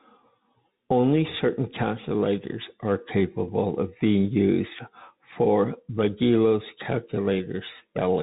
Only certain calculators are capable of being used for beghilos calculator spelling.